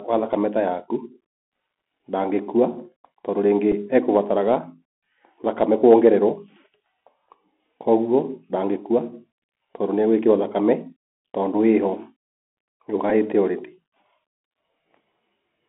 wa thakame ta yaku ndangĩkua tondũ rĩngĩ egũbataraga thakame kwongererwo, kogwo ndangĩkua tondũ nĩegwĩkĩrwo thakame tondũ ĩho. Nĩũgaĩte already.